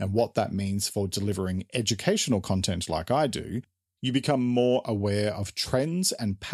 and what that means for delivering educational content like I do, you become more aware of trends and